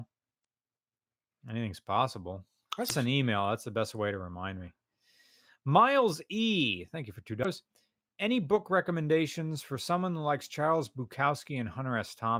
Anything's possible. I us an email. That's the best way to remind me. Miles E. Thank you for two dollars. Any book recommendations for someone that likes Charles Bukowski and Hunter S.